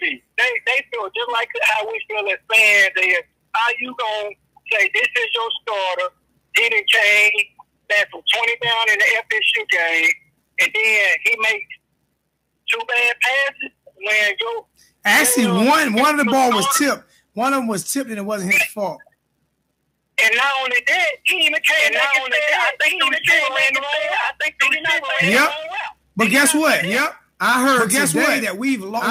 They they feel just like how we feel as fans. They how you gonna say this is your starter? He didn't change back from twenty down in the FSU game, and then he makes two bad passes when you actually you know, one one of the ball starter. was tipped. One of them was tipped, and it wasn't his fault. And not only that, he even came back and said, "I think the receiver ran the wrong route." Did he not say that? Yep. But guess what? I heard today that we've